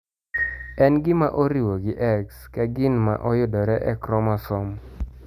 En gima oriwo gi x ka gin ma oyudore e chromosome.